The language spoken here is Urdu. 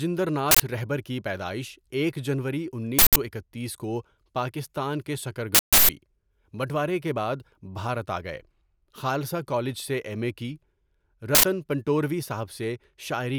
راجندر ناتھ رہبر کی پیدائش ایک جنوری، انیس سو اکتیس کو پاکستان کے سکرگڑھ میں ہوئی، بٹوارے کے باد بھارت آ گئے، خالسہ کالج سے ایم اے کی٬ رتن پنڑوروی ساحب سے شاعری